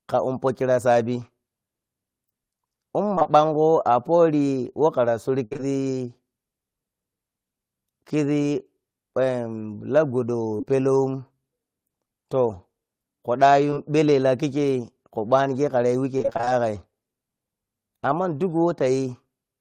ka umpo kira sabin umma ɓango apori who kara suri kizi, umma ɓango apori peloum toh khuɗa yun ɓellela kikkei khu banigi kharayi wikkei ka yagai amman duk who tayi